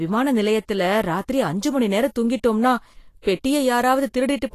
விமான நிலையத்துல, ராத்திரி அஞ்சு மணி நேரம் தூங்கிட்டோம்னா, பெட்டிய யாராவது திருடிட்டு